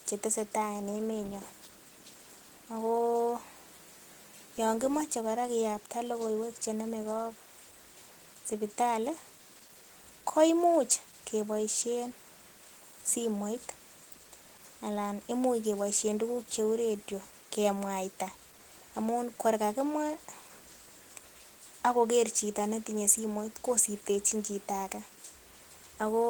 che tesetai en emenyon. Ago yon kimoche kora kiyapta logoiwek che nomege ak sipitali koimuch keboisien simoit alan imuch keboisien tugugk cheu radio kemwaita amun korkakimwa ak koger chito netinye simoit kosibtechin chito age. Ago